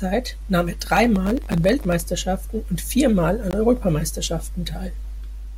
Zeit nahm er dreimal an Weltmeisterschaften und viermal an Europameisterschaften teil.